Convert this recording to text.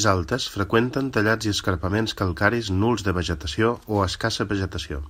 altes freqüenten tallats i escarpaments calcaris nuls de vegetació o escassa vegetació.